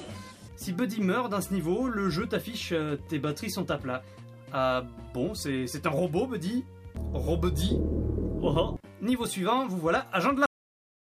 Si Buddy meurt dans ce niveau, le jeu t'affiche euh, tes batteries sont à plat. Ah bon, c'est un robot, Buddy. Robody. Oh, oh. Niveau suivant, vous voilà agent de la